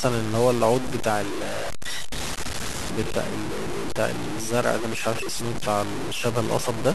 مثلا اللي هو العود بتاع ال... بتاع ال... بتاع الزرع ده مش عارف اسمه ايه بتاع شبه القصب ده